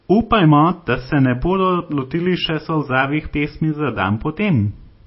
Upajmo, da se ne bodo lotili še solzavih pesmi za dan potem!